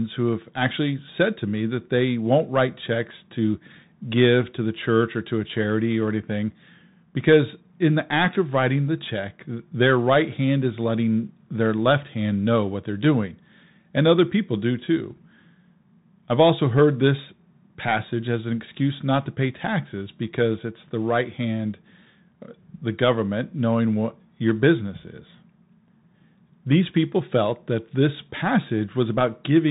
who have actually said to me that they won't write checks to give to the church or to a charity or anything because in the act of writing the check, their right hand is letting their left hand know what they're doing. And other people do too. I've also heard this passage as an excuse not to pay taxes because it's the right hand, uh, the government, knowing what your business is. These people felt that this passage was about giving